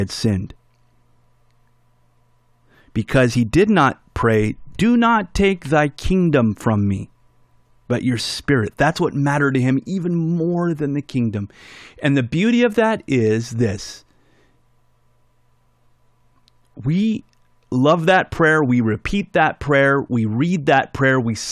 had sinned. Because he did not pray, Do not take thy kingdom from me, but your spirit. That's what mattered to him even more than the kingdom. And the beauty of that is this we love that prayer. We repeat that prayer. We read that prayer. We